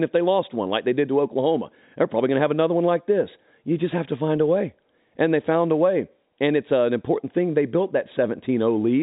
if they lost one, like they did to Oklahoma, they're probably going to have another one like this. You just have to find a way. And they found a way. And it's uh, an important thing they built that 17 0 lead,